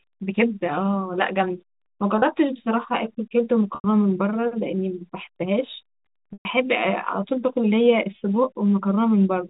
بكبده اه لا جامد ما جربتش بصراحه اكل كبده ومكرونه من بره لاني ما بحبهاش بحب آه، على طول باكل اللي هي السجق والمكرونه من بره